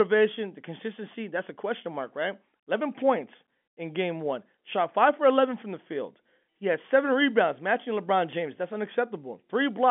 motivation, the consistency, that's a question mark, right? 11 points in game one. Shot five for 11 from the field. He had seven rebounds, matching LeBron James. That's unacceptable. Three blocks.